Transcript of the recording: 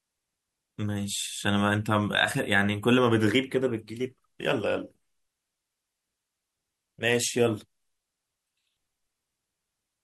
ماشي عشان ما انت عم- اخر يعني كل ما بتغيب كده بتجيلي يلا يلا ماشي يلا